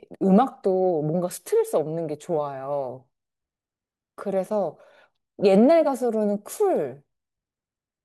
음악도 뭔가 스트레스 없는 게 좋아요. 그래서 옛날 가수로는 쿨.